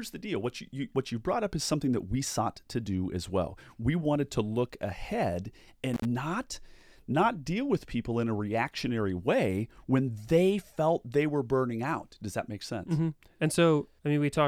the deal: what you, you, what you brought up is something that we sought to do as well. We wanted to look ahead and not not deal with people in a reactionary way when they felt they were burning out. Does that make sense? Mm-hmm. And so, I mean, we talked